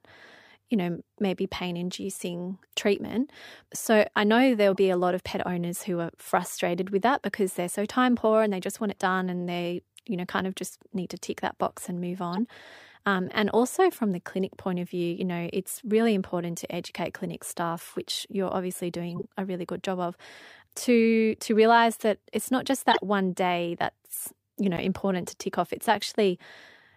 you know maybe pain inducing treatment so i know there'll be a lot of pet owners who are frustrated with that because they're so time poor and they just want it done and they you know, kind of just need to tick that box and move on. Um, and also from the clinic point of view, you know, it's really important to educate clinic staff, which you're obviously doing a really good job of, to to realize that it's not just that one day that's you know important to tick off. It's actually